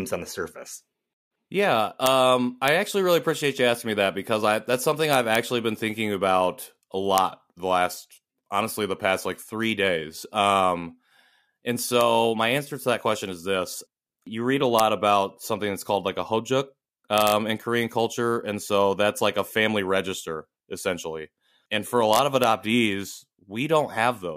on the surface. Yeah, um, I actually really appreciate you asking me that because I, that's something I've actually been thinking about a lot the last, honestly, the past like three days. Um, and so my answer to that question is this: you read a lot about something that's called like a hojuk um, in Korean culture, and so that's like a family register essentially. And for a lot of adoptees, we don't have